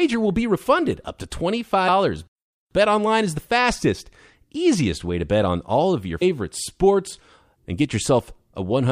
wager will be refunded up to $25. Bet Online is the fastest easiest way to bet on all of your favorite sports and get yourself a